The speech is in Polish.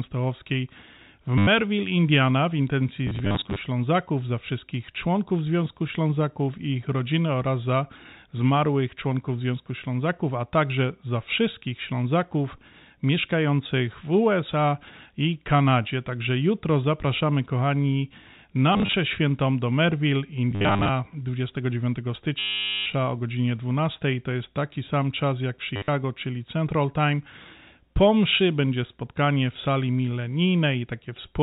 Częstochowskiej w Merville, Indiana, w intencji Związku Ślązaków, za wszystkich członków Związku Ślązaków i ich rodziny oraz za zmarłych członków Związku Ślązaków, a także za wszystkich Ślązaków mieszkających w USA i Kanadzie. Także jutro zapraszamy, kochani, na mszę świętą do Merville, Indiana, 29 stycznia, msza o godzinie 12. To jest taki sam czas jak w Chicago, czyli Central Time po mszy będzie spotkanie w sali milenijnej i takie